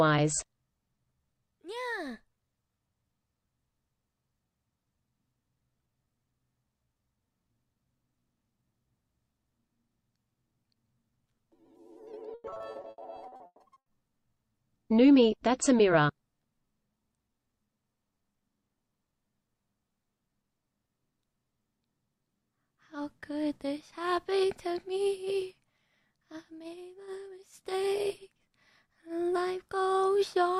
otherwise. Numi, that's a mirror. How could this